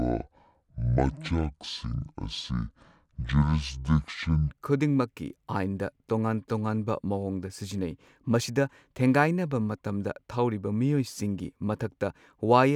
ꯃꯆꯥꯛꯁꯤꯡ ꯑꯁꯤ ꯖꯨꯔꯤꯁꯗꯤꯛꯁꯟ ꯈꯨꯗꯤꯡꯃꯛꯀꯤ ꯑꯥꯏꯟꯗ ꯇꯣꯉꯥꯟ ꯇꯣꯉꯥꯟꯕ ꯃꯑꯣꯡꯗ ꯁꯤꯖꯤꯟꯅꯩ꯫ ꯃꯁꯤꯗ ꯊꯦꯡꯒꯥꯏꯅꯕ ꯃꯇꯝꯗ ꯊꯧꯔꯤꯕ ꯃꯤꯑꯣꯏꯁꯤꯡꯒꯤ ꯃꯊꯛꯇ ꯋꯥꯌꯦꯜ